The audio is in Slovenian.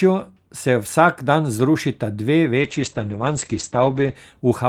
se vsak dan zrušita dve večji stanovanjski stavbi v